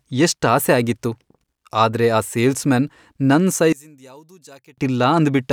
ಎಷ್ಟ್ ಆಸೆ ಆಗಿತ್ತು, ಆದ್ರೆ ಆ ಸೇಲ್ಸ್ಮನ್ ನನ್ ಸೈಜಿ಼ಂದ್ ಯಾವ್ದೂ ಜಾಕೆಟ್ ಇಲ್ಲ ಅಂದ್ಬಿಟ್ಟ.